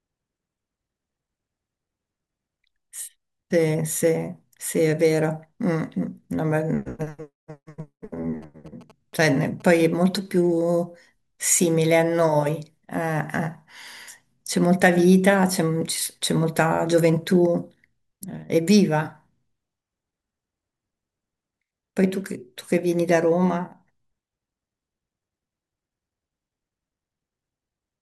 sì, sì, sì, è vero. Mm, mm, no, ma- mm, cioè, ne- poi è molto più simile a noi. eh, eh. C'è molta vita, c'è ci- c'è molta gioventù, eh, è viva. Poi tu che, tu che vieni da Roma.